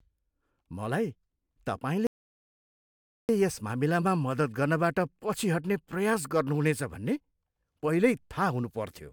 मलाई तपाईँले यस मामिलामा मद्दत गर्नबाट पछि हट्ने प्रयास गर्नुहुनेछ भन्ने पहिल्यै थाहा हुनुपर्थ्यो।